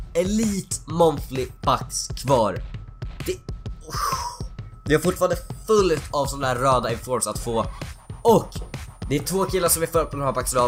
Elite Monthly Packs kvar. Det... Oh. Det är fortfarande fullt av sådana här röda informs att få. Och det är två killar som är för på den här paxen av.